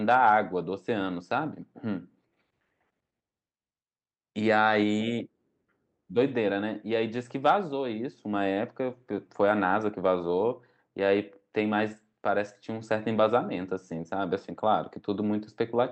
da água, do oceano, sabe? Hum. E aí, Doideira, né? E aí diz que vazou isso, uma época foi a NASA que vazou, e aí tem mais, parece que tinha um certo embasamento, assim, sabe? Assim, claro, que tudo muito especulativo,